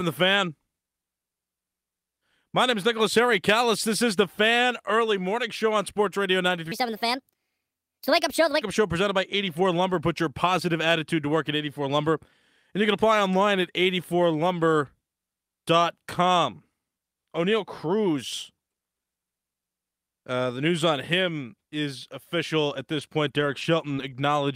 The Fan. My name is Nicholas Harry Callis. This is The Fan Early Morning Show on Sports Radio 93.7 The Fan. It's the Wake Up Show. The Wake Up Show presented by 84 Lumber. Put your positive attitude to work at 84 Lumber. And you can apply online at 84lumber.com. Oneil Cruz. Uh, the news on him is official at this point. Derek Shelton acknowledged